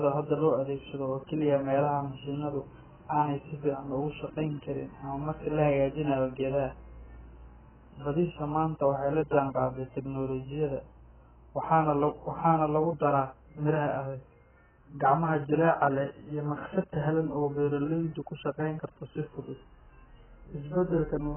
hadda loo adeegsado oo keliya meelaha mashiinnadu aanay si fiican uga shaqeyn karin ama marka la hagaajinayo geedaha. Badisha maanta waxay la jaanqaadday tiknoolajiyadda, waxaana lagu daraa biraha adag, gacmaha jileeca leh iyo naqshad sahlan oo beeraleydu ku shaqeyn karto si fudud. Isbeddelkan